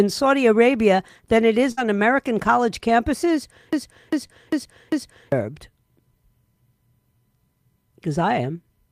in Saudi Arabia than it is on American college campuses, disturbed. Because I am.